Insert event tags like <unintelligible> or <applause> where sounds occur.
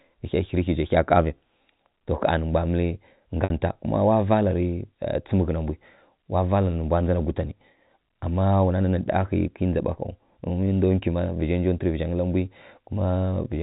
nǝ hya hirǝ hi zghai hya kavǝ to ƙha nǝ mbwa mǝlǝ nggan nta kuma wa valarǝ tsǝmǝ ghuna mbwi wa valarǝ nǝ mbwa ndza gutanǝ ama wana nanǝ tarǝhǝ kai ndza ɓa hawu ma ndwa nkwi na vǝzhai nja ntu rǝ vǝzhaingǝ la mbwi <unintelligible>